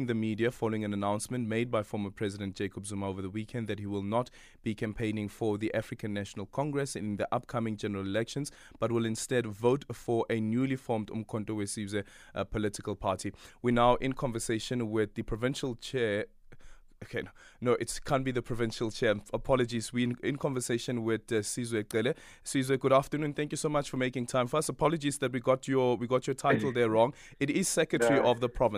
the media following an announcement made by former President Jacob Zuma over the weekend that he will not be campaigning for the African National Congress in the upcoming general elections, but will instead vote for a newly formed Umkhonto Wesizwe uh, political party. We're now in conversation with the provincial chair okay, no, no, it can't be the provincial chair. Apologies. We in, in conversation with uh, Sizwe Ncele. Sizwe, good afternoon. Thank you so much for making time for us. Apologies that we got your we got your title there wrong. It is secretary no. of the province,